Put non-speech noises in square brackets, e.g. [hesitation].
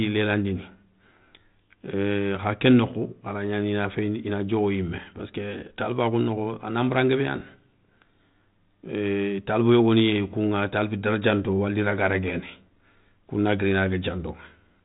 lélandini [hesitation] kha ké nokhou a raya gnana ina féyindi ina diowo yimé paskeu, talibakhou nokho a nanbara nguébé gnani, éé talibo yogoni yéyi kouŋa taliba daradjanto wali raga réguéné, kouna guiri i na daga diando,